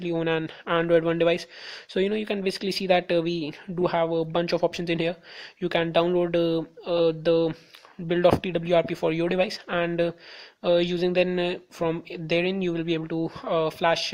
own an android one device so you know you can basically see that we do have a bunch of options in here you can download the build of twrp for your device and uh, using then uh, from therein you will be able to uh, flash